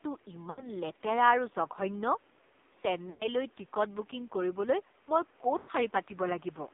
ইমান লেতেৰা আৰু জঘন্য। চেন্নাইলৈ টিকট বুকিং কৰিবলৈ মই ক'ত শাৰী পাতিব লাগিব?